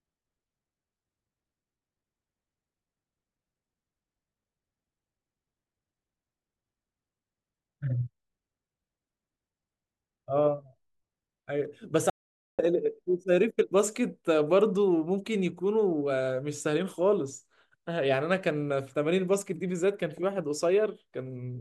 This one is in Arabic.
اه أيوة. بس ال- ال- الصيادين في الباسكت برضو ممكن يكونوا آه، مش سهلين خالص آه، يعني أنا كان في تمارين الباسكت دي بالذات كان في واحد قصير كان